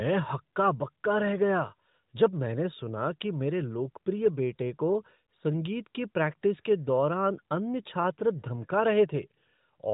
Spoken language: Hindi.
हक्का बक्का रह गया जब मैंने सुना कि मेरे लोकप्रिय बेटे को संगीत की प्रैक्टिस के दौरान अन्य छात्र धमका रहे थे